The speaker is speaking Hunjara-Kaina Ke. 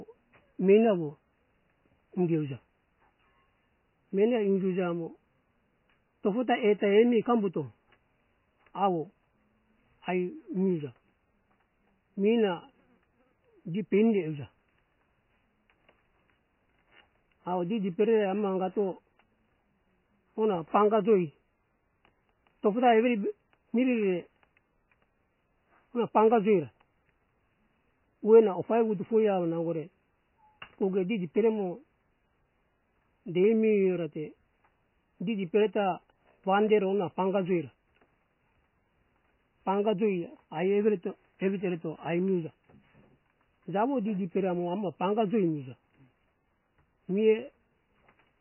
meni awo ungi euja meni ai ungi euja mo tofo ta eto emi kambuto awo ai mi euja mina gi pende euja awo didi perere amo angato ona panga joi tofo ta everi be mirerire una panga joi ra oena ofae wutu fui awo nangore kogoe didi pere mo di mi orete didi pereta wande rona panga joi ra panga joi ah ai evereto evite ereto ai mi euja jawo didi pere amo amo panga joi mi euja mie